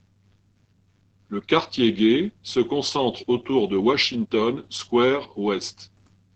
Le quartier gay se concentre autour de Washington Square West.